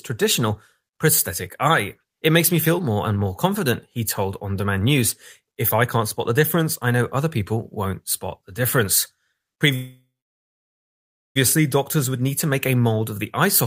traditional prosthetic eye. It makes me feel more and more confident, he told On Demand News. If I can't spot the difference, I know other people won't spot the difference. Previously, doctors would need to make a mold of the eye socket,